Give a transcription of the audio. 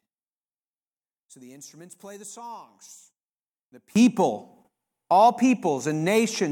So the instruments play the songs. The people, all peoples and nations